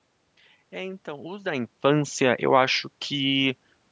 É, então, os da infância, eu acho que